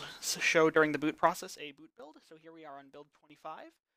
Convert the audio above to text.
show during the boot process a boot build. So here we are on build 25,